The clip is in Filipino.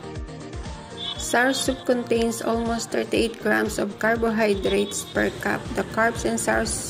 Soursoup contains almost 38 grams of carbohydrates per cup. The carbs in soursoup